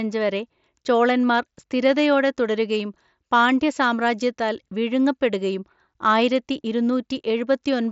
വരെ ചോളന്മാര്‍ സ്ഥിരതയോടെ തുടരുകയും പാണ്ഡ്യ സാമ്രാജ്യത്താല്‍ വിഴുങ്ങപ്പെടുകയും ആയിരത്തിഇരുന്നൂറ്റിഎഴുപത്തിഒൻപതോടെ